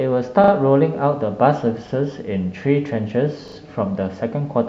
it will start rolling out the bus services in three tranches from the second quarter